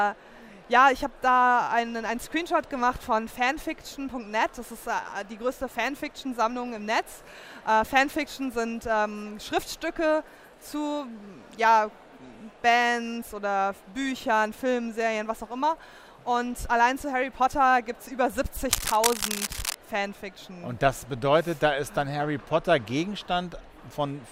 ja, ich habe da einen, einen Screenshot gemacht von fanfiction.net. Das ist äh, die größte Fanfiction-Sammlung im Netz. Äh, fanfiction sind ähm, Schriftstücke zu ja, Bands oder Büchern, Filmen, Serien, was auch immer. Und allein zu Harry Potter gibt es über 70.000 Fanfiction. Und das bedeutet, da ist dann Harry Potter Gegenstand von,